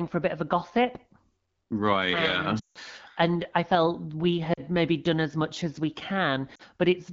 for a bit of a gossip Right, and, And I felt we had maybe done as much as we can, but it's